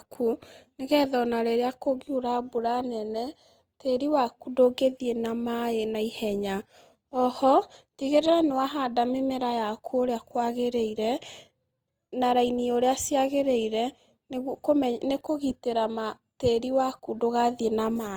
waku, nĩ getha ona rĩrĩa kũngiura mbura nene, tĩri waku ndũngĩthiĩ na maaĩ na ihenya. Oho, tigĩrĩra nĩ wahanda mĩmera yaku ũrĩa kwagĩrĩire na raini ũrĩa ciagĩrĩire nĩ kũgitĩra tĩri waku ndũgathiĩ na